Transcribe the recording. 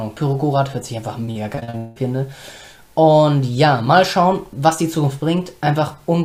Ahnung. Pyrogorat hört sich einfach mega geil an, wie ich finde. Und ja, mal schauen, was die Zukunft bringt. Einfach